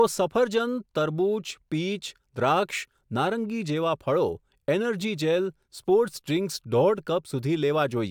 સફરજન, તરબૂચ, પીચ, દ્રાક્ષ, નારંગી જેવા ફળો, એનર્જી જેલ, સ્પોર્ટસ ડ્રીકસ દોઢ કપ સુધી લેવા જોઈએ.